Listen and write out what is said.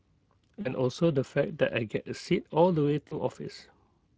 and also the fact that I get A seat all the way to office